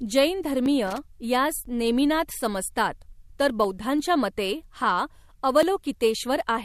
जैन धर्मीय यास नेमीनाथ समजतात तर बौद्धांच्या मते हा अवलोकितेश्वर